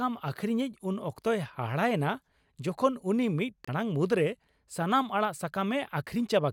ᱟᱹᱠᱷᱨᱤᱧᱤᱡ ᱩᱱ ᱚᱠᱛᱚᱭ ᱦᱟᱦᱟᱲᱟᱭᱮᱱᱟ ᱡᱚᱠᱷᱚᱱ ᱩᱱᱤ ᱢᱤᱫ ᱴᱟᱲᱟᱝ ᱢᱩᱫᱨᱮ ᱥᱟᱱᱟᱢ ᱟᱲᱟᱜ ᱥᱟᱠᱟᱢᱮ ᱟᱹᱦᱨᱤᱧ ᱪᱟᱵᱟ